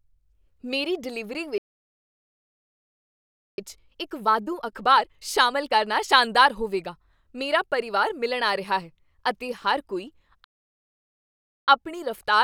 ਮੇਰੀ ਡਿਲੀਵਰੀ ਵਿੱਚ ਇੱਕ ਵਾਧੂ ਅਖ਼ਬਾਰ ਸ਼ਾਮਿਲ ਕਰਨਾ ਸ਼ਾਨਦਾਰ ਹੋਵੇਗਾ! ਮੇਰਾ ਪਰਿਵਾਰ ਮਿਲਣ ਆ ਰਿਹਾ ਹੈ, ਅਤੇ ਹਰ ਕੋਈ ਆਪਣੀ ਰਫਤਾਰ